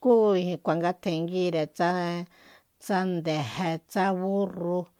kú ijin kuangatjenguire tsa tsa ndeje tsa burru